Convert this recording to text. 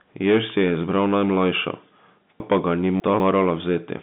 Jež si je izbral najmlajšo, ta pa ga ni marala vzeti.